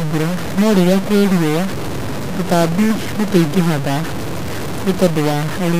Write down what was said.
mbura, no rĩrĩa kwĩ riua tũtambi nĩ tũingĩhaga nĩ tondũ wa ũrĩa